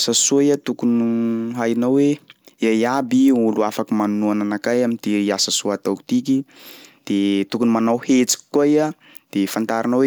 asa soa iha tokony ho hainao hoe ia iaby olo afaky manohana anakay am'ty asa soa ataoko tiky de tokony manao hetsiky koa iha de fantarinao hoe